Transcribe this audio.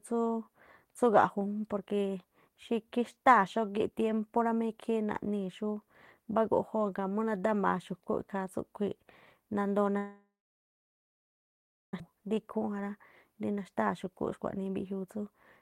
xn tsú gaꞌju jún xú ikhí xtá̱a̱ xogíꞌ tiémpú rá mí, ikhi naꞌnii̱ mbá guꞌjóo̱ ngaa̱ mu nadámaa xu̱kúꞌ ikha tsúꞌkhui̱i̱ꞌ nandoo rí ikhúún jará, rí nanxtáa̱ xu̱kúꞌ xkhuaꞌnii mbiꞌjiuu tsú